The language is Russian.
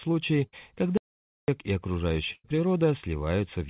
случай, когда и окружающая природа сливаются в